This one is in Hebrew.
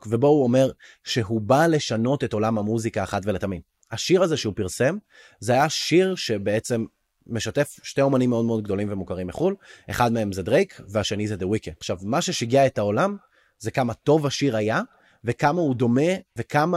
ובו הוא אומר שהוא בא לשנות את עולם המוזיקה אחת ולתמיד. השיר הזה שהוא פרסם, זה היה שיר שבעצם משתף שתי אומנים מאוד מאוד גדולים ומוכרים מחו"ל, אחד מהם זה דרייק והשני זה דה וויקה. עכשיו, מה ששיגע את העולם זה כמה טוב השיר היה, וכמה הוא דומה, וכמה